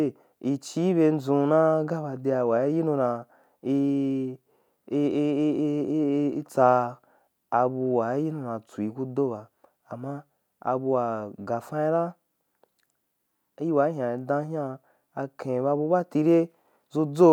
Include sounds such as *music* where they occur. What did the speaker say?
i chii byendʒun na gaba dea waa iyinu dan i i *hesitation* tsa abu waa iyìnu dan atsui kudo ba ama abua gafan ra ayiwa m hyan dan hyania akeh ba bu baatire dʒu dʒjou